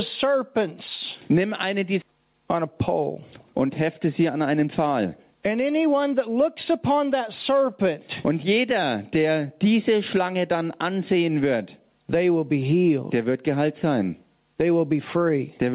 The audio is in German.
serpents. Nimm eine dieser On a pole. Und hefte sie an einen Pfahl. And anyone that looks upon that serpent. Und jeder, der diese Schlange dann ansehen wird. They will be healed. Der wird geheilt sein. They will be free. Der